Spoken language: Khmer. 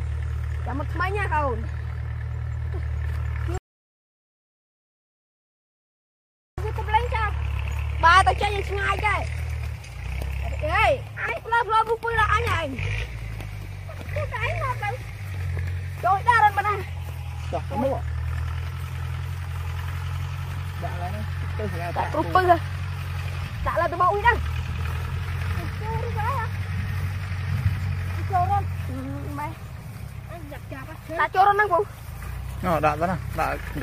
ចាក់មកថ្មីញ៉ាកូនយកទៅលេងចាបើទៅចេញឆ្ងាយចេះអេអញផ្លើផ្លើពុះពុះដល់អញឯងទៅតែឯងមកទៅចូលដាក់រត់បណ្ណាចុះទៅមកដាក់ឡើងទៅសាលាដាក់ព្រោះពឹសដាក់ឡើងទៅមកអ៊ុយណាចូលរត់អីចូលរត់ម៉ែអញចាប់ចាប់ដាក់ចូលរត់ហ្នឹងបងអូដាក់ទៅណាដាក់